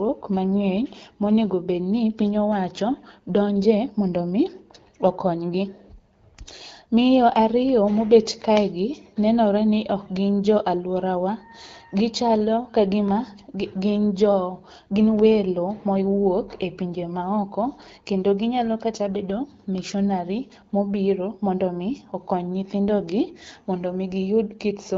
mang'eny monengo obed ni piny owacho donje mondo mi okonygi. Miyo ariyo mobet kaegi, nenore ni ok gin joalworawa. Gichalo ka gima gin welo mowuok e pinje maoko kendo ginyalo kata bedo missionary mobiro mondo mi okony nyithindogi mondo mi giyud kit